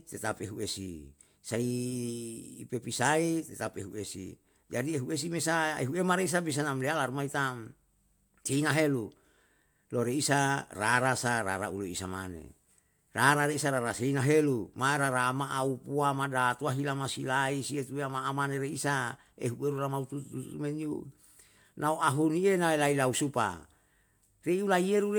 tetap ehu esi, sai ipepisai tetap uhuesi, jadi ehuesi mesa ehu ema re sa bisa nam lea la rumai tam. teina helu loloisa rara sa rara uleisa mane, raraisa raraseina helu, marara ma aupu madatua hila si lai si sei tue ama amane reisa, ehueru rama hutu hutu hutu men yo, nau ahuriye nai lai lau supa, piu laiyeru